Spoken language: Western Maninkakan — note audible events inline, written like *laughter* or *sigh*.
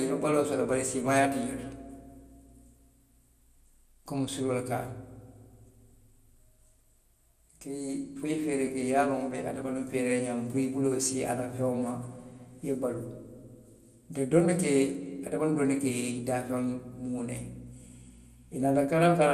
jee, i be baloo soto la bari siimaaya ti jee *unintelligible* fo i ye feere ke, i ye a loŋ i ka hadamdiŋolu feere ñaamiŋ puru i buloo ye sii a la feŋo ma i ye baluu wo doroŋ ne ke hadamadiŋo doroŋ ne ke daafeŋolu muunee i naata tara a